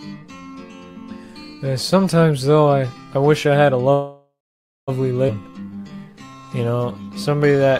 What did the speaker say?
And sometimes, though, I, I wish I had a lovely lady You know, somebody that